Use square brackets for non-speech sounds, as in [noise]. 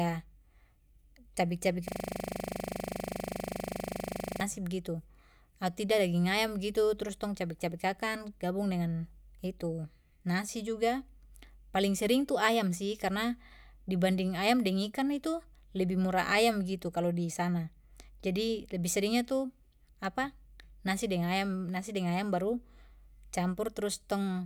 kaya, cabik cabik nasi begitu ato tidak daging ayam begitu trus tong cabik cabik akan gabung dengan itu nasi juga, paling sering tu ayam sih karna dibanding ayam deng ikan itu lebih murah ayam begitu kalo disana, jadi lebih seringnya tu [hesitation] nasi deng ayam nasi ayam baru campur trus tong